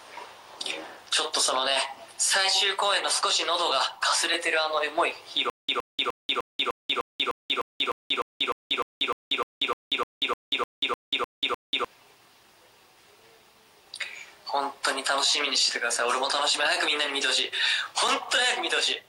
らちょっとそのね最終公演の少し喉がかすれてるあのエモいヒーロ本当に楽しみにしててください俺も楽しみ早くみんなに見てほしい本当に早く見てほしい